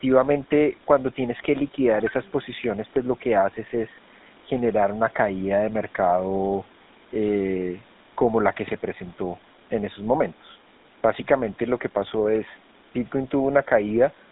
efectivamente cuando tienes que liquidar esas posiciones, pues lo que haces es generar una caída de mercado eh, como la que se presentó en esos momentos. Básicamente lo que pasó es, Bitcoin tuvo una caída